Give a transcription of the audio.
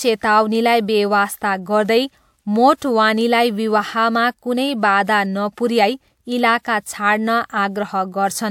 चेतावनीलाई बेवास्ता गर्दै मोटवानीलाई विवाहमा कुनै बाधा नपुऱ्याई इलाका छाड्न आग्रह गर्छन्।